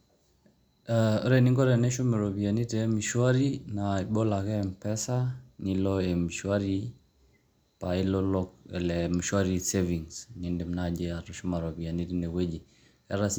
Ore eninko tenishum iropiani te m-shuari naa ibol ake mpesa nilo m-shuari, pae ilo lock le m-shuari savings nindim naaji atushuma ropiani tine wueji. Keeta